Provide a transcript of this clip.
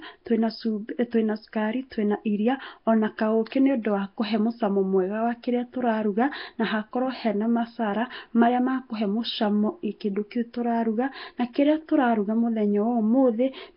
twĩna cukari, twina iria ona kaũkĩ nĩũndũ wa kũhe mũcamo mwega wa kĩrĩa tũraruga, na hakorwo hena masala, marĩa makũhe mũcamo kĩrĩa tũraruga. Na kĩrĩa tũraruga mũthenya wa ũmũthĩ,